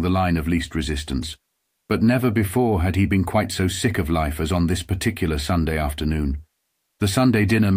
the line of least resistance. But never before had he been quite so sick of life as on this particular Sunday afternoon. The Sunday dinner